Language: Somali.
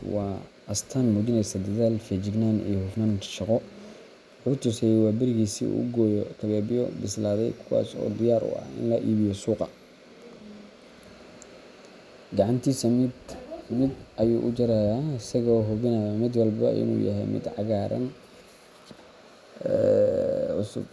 waa astaan muujinaysa dadaal, feejignaan iyo hufnaan shaqo. Wuxuu toosay waaberigii si uu u gooyo kabeebyo bislaaday, kuwaas oo diyaar u ah in loo iibgeeyo suuqa. Gacantiisa mid mid ayuu u jarayaa isagoo hubinaya mid walba inuu yahay mid cagaaran, cusub